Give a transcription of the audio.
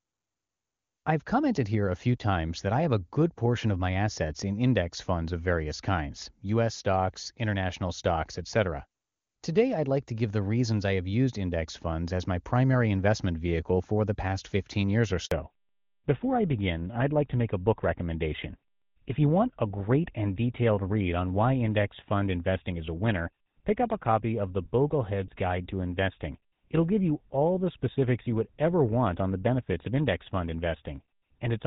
I've commented here a few times that I have a good portion of my assets in index funds of various kinds US stocks, international stocks, etc. Today, I'd like to give the reasons I have used index funds as my primary investment vehicle for the past 15 years or so. Before I begin, I'd like to make a book recommendation. If you want a great and detailed read on why index fund investing is a winner, pick up a copy of The Boglehead's Guide to Investing It'll give you all the specifics you would ever want on the benefits of index fund investing, and it's